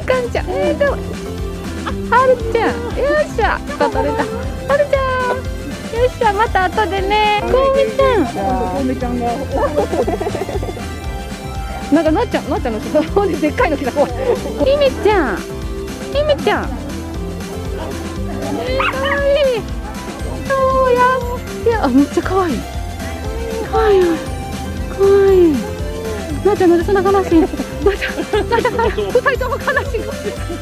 るちゃんよっしゃパパたはるちゃんよっしゃまた後でねこうみちゃんこうみちゃんがなんかなっちゃんなっちゃんのそんでっかいの来たひめちゃんひめちゃんかわいいおやいやめっちゃかわいいかわいいかわいいなっちゃんなんでそんな悲しいなっちゃんなっちゃん2人とも